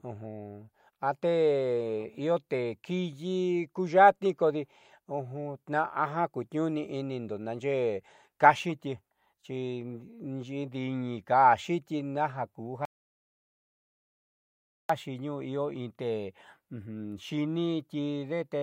a te io tee kiiyi kuya'atnii kodi tnaá jakutniuniínindo naaxee kaaxiti xi yiidin kaaxiti kaaxiti naju jan vaaxi niuu io intexiinitetenu